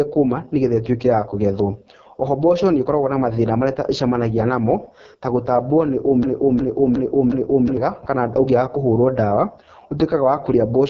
kũũma nĩgetha ĩtuĩke ya kũgethwo, oho mboco nĩkoragwo na mathĩna marĩa ĩta ĩcemanagia namo, ta gũtambwo nĩ ũme wega, kana ũngĩaga kũhũrwo ndawa, ũtuĩkaga wa kũrĩa mboco